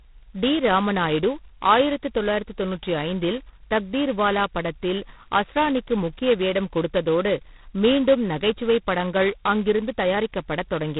D. Ramanaidu ஆயிரத்து தொள்ளாயிரத்து தொண்ணூற்று ஐந்தில் தக்தீர்வாலா படத்தில் அஸ்ராணிக்கு முக்கிய வேடம் கொடுத்ததோடு, மீண்டும் நகைச்சுவைப் படங்கள் அங்கிருந்து தயாரிக்கப்படத் தொடங்கின.